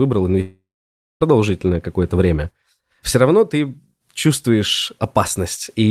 выбрал инвестиции, продолжительное какое-то время. Все равно ты чувствуешь опасность и